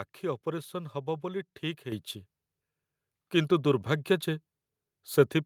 ଆଖି ଅପରେସନ୍ ହବ ବୋଲି ଠିକ୍ ହେଇଚି, କିନ୍ତୁ ଦୁର୍ଭାଗ୍ୟ ଯେ ସେଥିପାଇଁ